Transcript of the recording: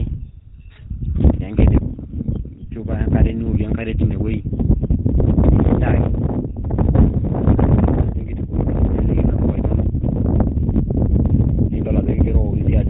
Etii enkiti chupa niokie enkare tinewei. Etii iltai. Ninteleki namuka inonok. Nidol ajo kigerokoki si